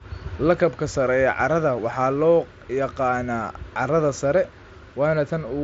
Lakabka sare ee carrada waxaa loo yaqaannaa carrada sare waana tan